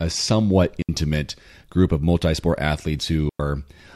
a somewhat intimate group of multi sport athletes who are